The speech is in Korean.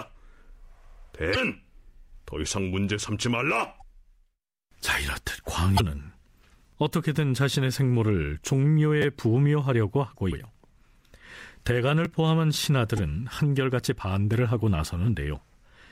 대가는 더 이상 문제 삼지 말라. 자 이렇듯 광해군은 어떻게든 자신의 생모를 종묘에 부묘하려고 하고 대간을 포함한 신하들은 한결같이 반대를 하고 나서는데요.